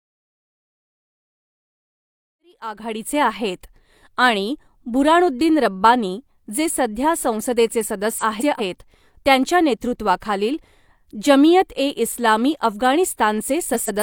सरदार मेहमूद हे दोघेही "उत्तरी आघाडी"चे आहेत आणि बुऱ्हाणुद्दीन रब्बानी, जे सध्या संसदेचे सदस्य आहेत, त्यांच्या नेतृत्वाखालील जमियत ए इस्लामी अफगाणिस्तानचे सदस्य